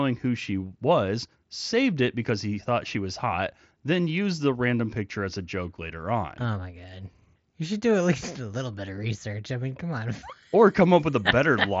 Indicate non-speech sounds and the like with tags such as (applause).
knowing who she was, saved it because he thought she was hot, then used the random picture as a joke later on. Oh my god. You should do at least a little bit of research. I mean, come on. or come up with a better (laughs)